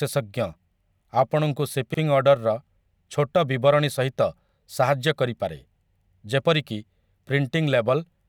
ବିଶେଷଜ୍ଞ, ଆପଣଙ୍କୁ ଶିପିଂ ଅର୍ଡ଼ରର ଛୋଟ ବିବରଣୀସହିତ ସାହାଯ୍ୟ କରିପାରେ, ଯେପରିକି ପ୍ରିଣ୍ଟିଂ ଲେବଲ୍